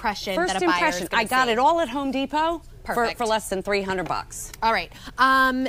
impression. First that a impression. I got see. it all at Home Depot. For, for, less than 300 bucks. All right. Um,